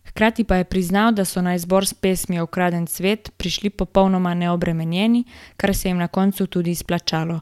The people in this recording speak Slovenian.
Hkrati pa je priznal, da so na izbor s pesmijo Ukraden cvet prišli popolnoma neobremenjeni, kar se jim je na koncu tudi izplačalo: